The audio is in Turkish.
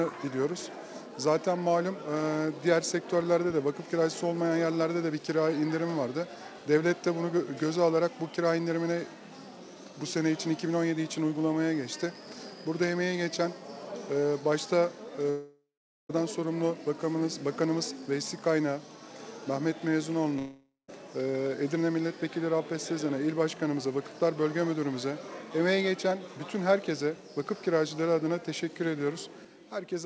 diliyoruz. Zaten malum e, diğer sektörlerde de vakıf kiracısı olmayan yerlerde de bir kira indirimi vardı. Devlet de bunu göze alarak bu kira indirimine bu sene için 2017 için uygulamaya geçti. Burada emeğe geçen e, başta e, vakıflardan sorumlu bakanımız, bakanımız Veysi Kaynağı, Mehmet Mezunoğlu'na, e, Edirne Milletvekili Rafet Sezen'e, İl Başkanımıza, Vakıflar Bölge Müdürümüze, emeğe geçen bütün herkese vakıf kiracıları adına teşekkür ediyoruz. Herkese